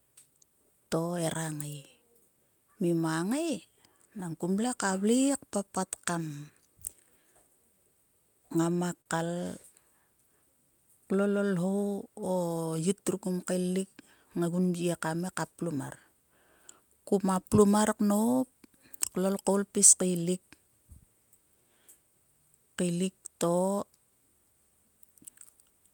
to hera ngai. Mima ngai nang kum le ka vle kpapat kam. ngam, a kol, kol o lhou o yit ruk ngom kaelik kngaigun mhe kam ngai ka plim mar. Kuma plum mar knop klol koul kpis kailik. Kailik to